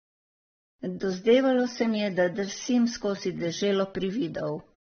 Dozdevalo se mi je, da drsim skozi deželo prividov.